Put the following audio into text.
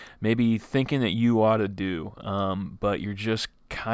maybe thinking that you ought to do, um, but you're just kind